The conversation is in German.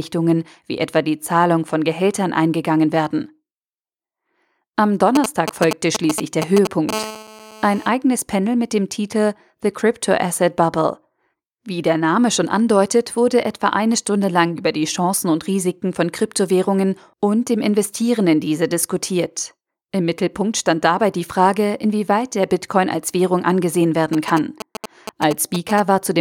wie etwa die Zahlung von Gehältern eingegangen werden. Am Donnerstag folgte schließlich der Höhepunkt. Ein eigenes Panel mit dem Titel The Crypto Asset Bubble wie der Name schon andeutet, wurde etwa eine Stunde lang über die Chancen und Risiken von Kryptowährungen und dem Investieren in diese diskutiert. Im Mittelpunkt stand dabei die Frage, inwieweit der Bitcoin als Währung angesehen werden kann. Als Speaker war zu dem